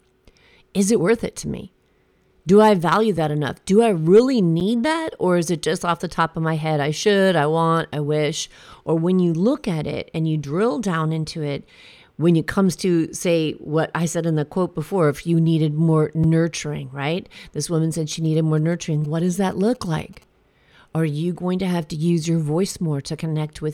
is it worth it to me? Do I value that enough? Do I really need that? Or is it just off the top of my head? I should, I want, I wish. Or when you look at it and you drill down into it when it comes to, say, what I said in the quote before, if you needed more nurturing, right? This woman said she needed more nurturing. What does that look like? Are you going to have to use your voice more to connect with